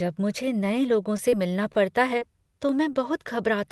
जब मुझे नए लोगों से मिलना पड़ता है तो मैं बहुत घबराता